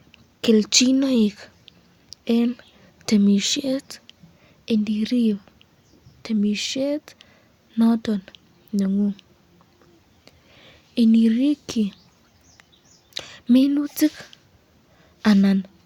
kelchinoik eng temisyet indirib temisyet noton nengung, inirikyi minutik anan